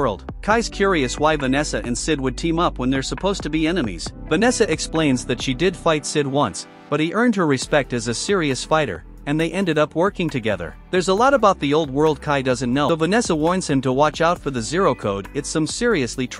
world. Kai's curious why Vanessa and Sid would team up when they're supposed to be enemies. Vanessa explains that she did fight Sid once, but he earned her respect as a serious fighter, and they ended up working together. There's a lot about the old world Kai doesn't know, so Vanessa warns him to watch out for the zero code, it's some seriously